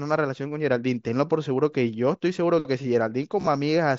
una relación con Geraldine, tenlo por seguro que yo estoy seguro que si Geraldine como amiga es